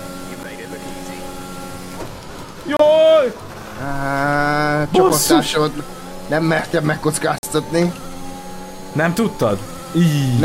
Jaj! Hát, Csapattársad nem mertem megkockáztatni. Nem tudtad? Így.